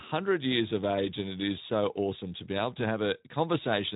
100 years of age, and it is so awesome to be able to have a conversation